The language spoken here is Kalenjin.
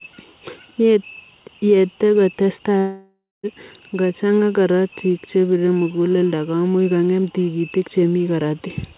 Yetee kotesetai ,ngochangaa korotik chepiree muguleldo komuuch kongem tigitik chemii korotik.